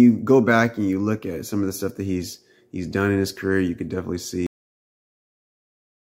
you go back and you look at some of the stuff that he's he's done in his career, you could definitely see,